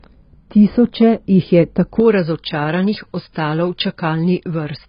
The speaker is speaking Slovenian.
Tisoče jih je tako razočaranih ostalo v čakalni vrsti.